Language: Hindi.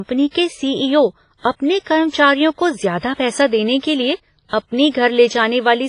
कंपनी के सी.ई.ओ. अपने कर्मचारियों को ज़्यादा पैसे देने के लिए, अपनी घर ले जाने वाली